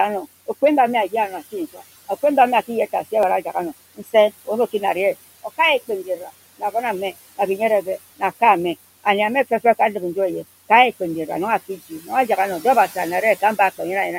ekariye nse kpe araghe obho ka jen dehe enob ekariye. Kari ye ekpin ji ra na abon ameh, biyere ebu, na akae ameh, nna abhonieyen ameh nna ndip nju ehye fem. Nong akiji, dehe obhasi anare ye ka mba kpe yen kpe yen